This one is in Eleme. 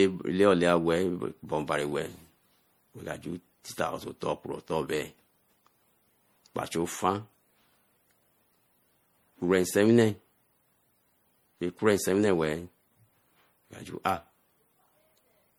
lao lao a weeh, nga see tita oso otor, kura o tor bae, kpa cho ofan, kure sewine a kure sewine weeh, ba chu are,